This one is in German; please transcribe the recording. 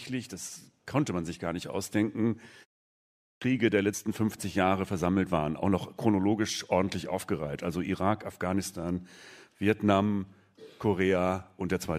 das konnte man sich gar nicht ausdenken, Kriege der letzten 50 Jahre versammelt waren, auch noch chronologisch ordentlich aufgereiht. Also Irak, Afghanistan, Vietnam, Korea und der Zweite